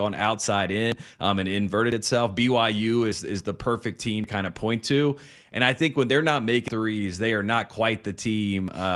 gone outside in um, and in inverted itself. BYU is is the perfect team kind of point to, and I think when they're not making threes, they are not quite the team uh,